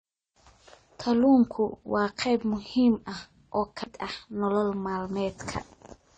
Kalluunku waa qayb muhiim ah oo ka ah nolol maalmeedka.